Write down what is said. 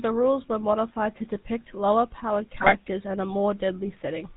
the rules were modified to depict lower-powered characters and a more deadly setting.